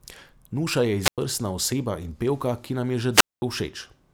Nuša je izvrstna oseba in pevka, ki nam je že dolgo všeč.